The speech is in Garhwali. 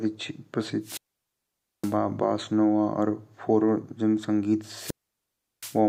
चा। ब्राजील कू राष्ट्रीय चा। बोसा नोबा एक लोकप्रिय ब्राजिलयन